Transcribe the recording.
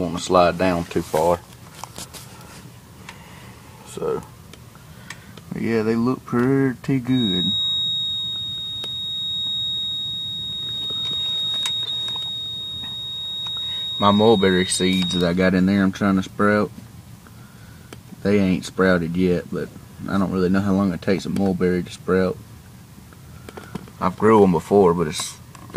wanting to slide down too far. So, yeah, they look pretty good. My mulberry seeds that I got in there, I'm trying to sprout they ain't sprouted yet, but I don't really know how long it takes a mulberry to sprout. I've grew them before, but it's